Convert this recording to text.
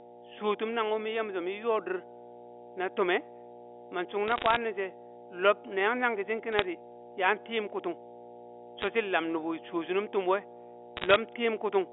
shuwo tum nan, wu min ye nin yo dir na tume, man chur na kwaan ne she, loh ne yang e shin kina di, yan lim kutung so shin lam nubu shuwa shinum tuum we, lob ntim kutung.